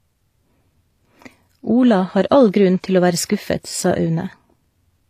Ola har all grunn til å være skuffet, sa Aune.